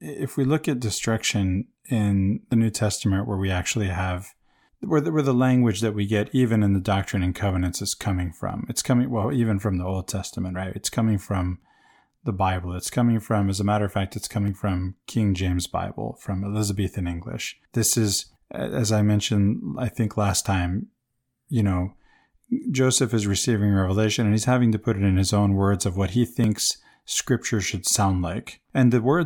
if we look at destruction in the New Testament, where we actually have where the, where the language that we get even in the Doctrine and Covenants is coming from, it's coming well even from the Old Testament, right? It's coming from the Bible. It's coming from, as a matter of fact, it's coming from King James Bible, from Elizabethan English. This is, as I mentioned, I think last time, you know, Joseph is receiving revelation and he's having to put it in his own words of what he thinks scripture should sound like. And the word